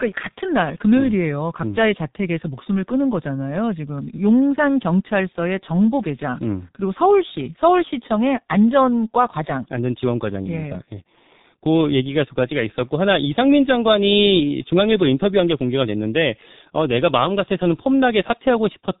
그러니까 같은 날 금요일이에요. 음. 음. 각자의 자택에서 목숨을 끊은 거잖아요. 지금 용산 경찰서의 정보계장 음. 그리고 서울시 서울시청의 안전과 과장 안전지원 과장입니다. 예. 예. 그 얘기가 두 가지가 있었고 하나 이상민 장관이 중앙일보 인터뷰한 게 공개가 됐는데 어 내가 마음 같아서는 폼나게 사퇴하고